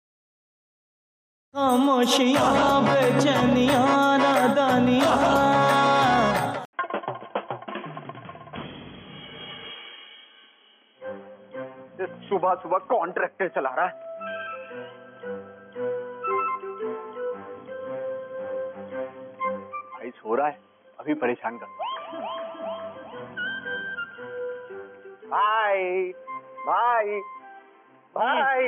खामोशियां बेचैनियां नादानियां सुबह सुबह कॉन्ट्रैक्टर चला रहा है भाई सो रहा है अभी परेशान कर भाई भाई भाई